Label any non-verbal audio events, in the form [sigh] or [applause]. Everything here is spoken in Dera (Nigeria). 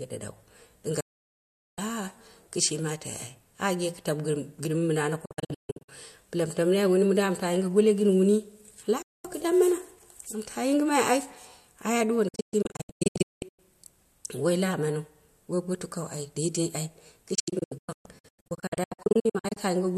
ɗaɗau, dinge ah kishimi a tai ai. Ah ge kɨ taku gɨn mɨ ana ka ko kala mono, bɨla ka ka taku bɨla mu tamu gɨn [hesitation] gin wun oh taku mana ma ta yingimai ai. Ah a ɗuwoni kishi ai dai dai. Woi lawanace, woi bo kulau ai daidai ai kishi gwang ka raap, kununghi ma ka gobi